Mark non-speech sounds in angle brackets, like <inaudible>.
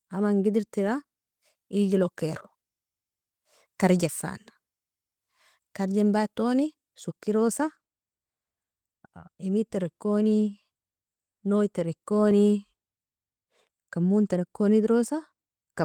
amang idertira igil okero karjefan karjenbatoni sokerosa <hesitation> emid terikoni noi terikoni kamon terikoni drosa